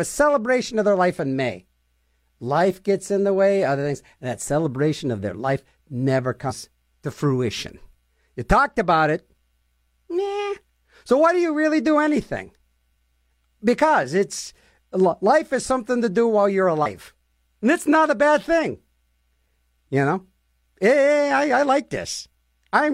a celebration of their life in May. Life gets in the way, other things, and that celebration of their life never comes to fruition. You talked about it. Nah. So why do you really do anything? Because it's life is something to do while you're alive. And it's not a bad thing. You know? Hey, I, I like this. I'm,